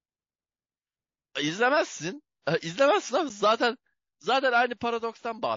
izlemezsin. E, İzlemezsin abi zaten zaten aynı paradokstan